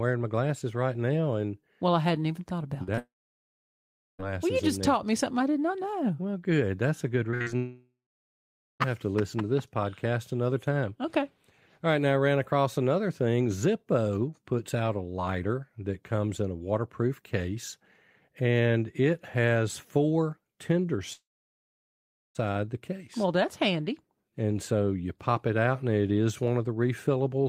wearing my glasses right now, and well, I hadn't even thought about that's glasses. Well, you just taught me something I did not know. Well, good. That's a good reason have to listen to this podcast another time. Okay. All right, now I ran across another thing. Zippo puts out a lighter that comes in a waterproof case, and it has four tinder inside the case. Well, that's handy. And so you pop it out, and it is one of the refillable